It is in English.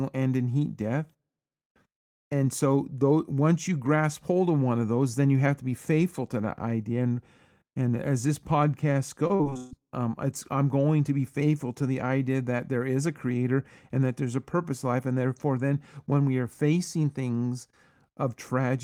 will end in heat death? And so, though, once you grasp hold of one of those, then you have to be faithful to that idea. And, and as this podcast goes, um, it's, I'm going to be faithful to the idea that there is a creator and that there's a purpose life. And therefore, then when we are facing things of tragedy